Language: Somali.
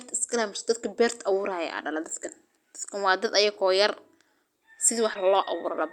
beerta leh aya dale sitha beerta lo aburo labar